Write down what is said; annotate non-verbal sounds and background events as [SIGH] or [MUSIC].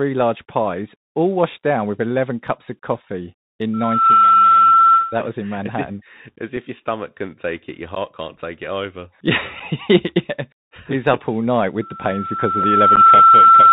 large pies all washed down with 11 cups of coffee in 1909. That was in Manhattan. [LAUGHS] as, if, as if, your stomach couldn't take it, your heart can't take it over. [LAUGHS] yeah. He's up all night with the pains because of the 11 cup, uh, cups